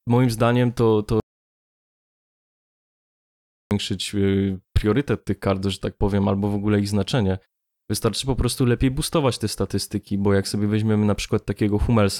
moim zdaniem to, to zwiększyć y, priorytet tych kart, że tak powiem, albo w ogóle ich znaczenie. Wystarczy po prostu lepiej boostować te statystyki, bo jak sobie weźmiemy na przykład takiego Hummelsa,